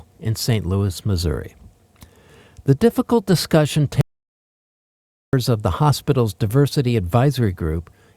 in St. Louis, Missouri. The difficult discussion taking members of the hospital's diversity advisory group